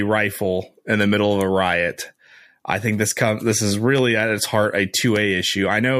rifle in the middle of a riot. I think this com- this is really at its heart a 2A issue. I know